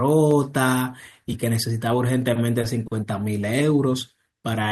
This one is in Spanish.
bancarrota y que necesitaba urgentemente cincuenta mil euros para